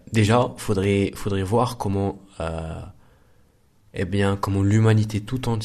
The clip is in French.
déjà, faudrait, faudrait voir comment, euh, eh bien, comment l'humanité tout